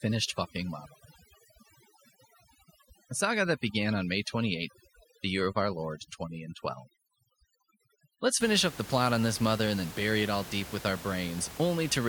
finished fucking Model Land. A saga that began on May 28th, the year of our Lord 20 and 12. Let's finish up the plot on this mother and then bury it all deep with our brains, only to